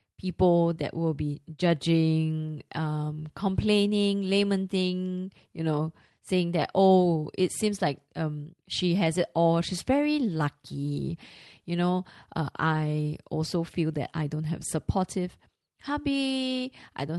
people that will be judging, um, complaining, lamenting, you know, saying that, oh, it seems like um, she has it all. She's very lucky. You know, uh, I also feel that I don't have supportive hubby, I don't